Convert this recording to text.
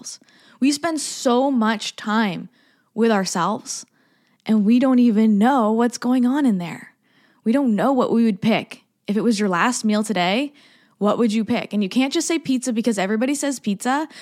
We spend so much time with ourselves and we don't even know what's going on in there. We don't know what we would pick. If it was your last meal today, what would you pick? And you can't just say pizza because everybody says pizza.